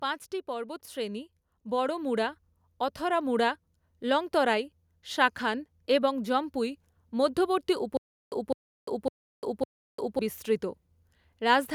পাঁচটি পর্বতশ্রেণী বড়মুড়া, অথরামুড়া, লংতরাই, শাখান এবং জম্পুই মধ্যবর্তী বিস্তৃত; রাজধানী